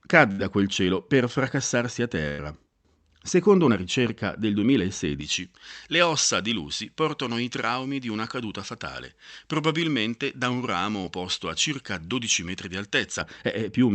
cadde da quel cielo per fracassarsi a terra. Secondo una ricerca del 2016, le ossa di Lucy portano i traumi di una caduta fatale, probabilmente da un ramo posto a circa 12 metri di altezza, è più o